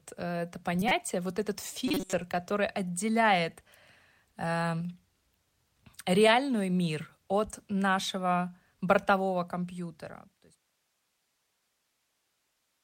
э, это понятие, вот этот фильтр, который отделяет э, реальный мир от нашего бортового компьютера, то есть прослойка между информацией